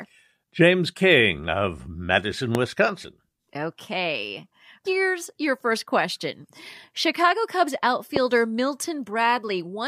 James King of Madison, Wisconsin. Okay. Here's your first question. Chicago Cubs outfielder Milton Bradley once